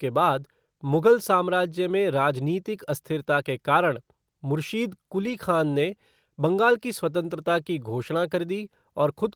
के बाद मुग़ल साम्राज्य में राजनीतिक अस्थिरता के कारण मुर्शीद कुली ख़ान ने बंगाल की स्वतंत्रता की घोषणा कर दी और खुद